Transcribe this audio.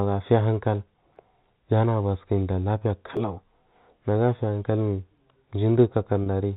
magufiya hankal jan nagu basuka inda lapiya kalau nagu afiya hankal